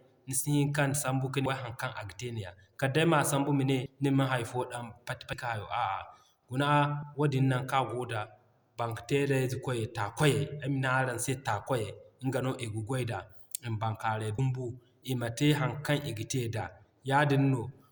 ni si hin kan sambu ka way haŋ kaŋ aga te neeya. Kal day m'a sambu mane nima hay fo dan pati-pati ka hayo a'a. Guna wadin naŋ kaŋ a goo da kwayey, taa kwayey ay ma ne araŋ se taa kwayey nga no i ga gway da. Ima bankaaray dumbun ima te haŋ kaŋ i ga te da. Yaadin no